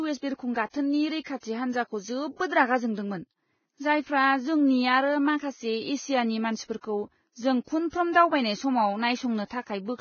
US. बिरखं गाथोननि रैखाथि हान्जाखौ जोबोद रागा जोंदोंमोन, जायफ्रा जोंनि आरो माखासे एसियानि मानसिफोरखौ जों खुनफ्रोम दावबायनाय समाव नायसंनो थाखाय